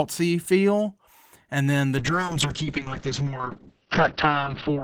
waltzy feel and then the drums are keeping like this more cut time